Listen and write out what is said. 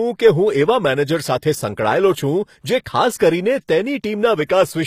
છું કે હું એવા મેનેજર સાથે સંકળાયેલો છું, જે ખાસ કરીને તેની ટીમના વિકાસ